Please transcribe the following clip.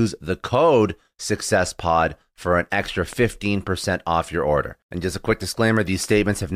the code Success Pod for an extra 15% off your order. And just a quick disclaimer these statements have